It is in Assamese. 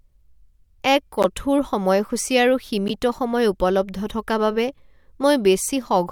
এক কঠোৰ সময়সূচী আৰু সীমিত সময় উপলব্ধ থকা বাবে, মই বেছি